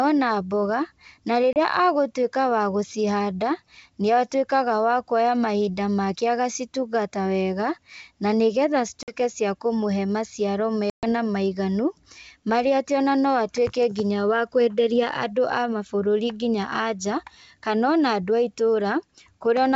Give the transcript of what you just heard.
ona mboga, na rĩrĩa agũtuĩka wa gũcihanda, nĩatuĩkaga wa kũoya mahinda make agacitungata wega, na nĩgetha cituĩke cia kũmũhe maciaro mega na maiganu, marĩa atĩ ona no atuĩke nginya wa kwenderia andũ a mabũrũri nginya a nja, kana ona andũ a itũra, kũrĩa ona